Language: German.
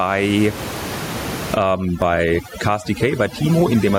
bei ähm, bei CastDK, bei Timo, indem er